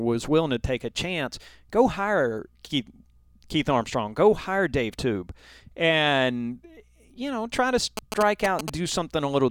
was willing to take a chance, go hire Keith Keith Armstrong, go hire Dave Toub, and you know, try to strike out and do something a little